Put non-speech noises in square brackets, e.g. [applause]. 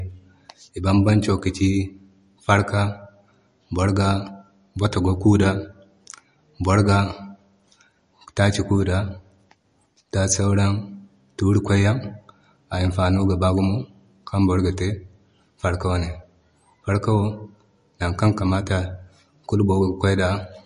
I bambanco ka ci farka wo boro ga botogo ku da. Boro ga taasi ku da, [unintelligible] tuuri kuu yaŋ. A amfano ga baa gumo kaŋ boro ga te farka wane. Farka wo nakaŋ himanda kulu boro ga kwanda